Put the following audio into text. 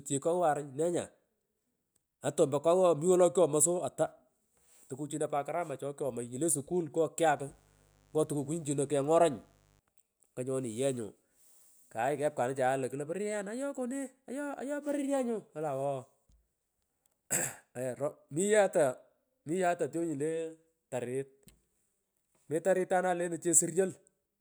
chi kang warunyi nee nya ato ompo kagh ooh mi wala kyang soo ata tukichino pat karamach chockyomoy nyle skul ngo kyak ngo tukukanyi chino kingorangi. Ngangomi ya nyu kumung uugh hay kaekangacha yee nyu kio aoronye ayo kone ayo poronyengun olan ooh aah hoya ooh miyea ata miyeo ata tyonye le tarit mi ta tamay lentay chesuryoli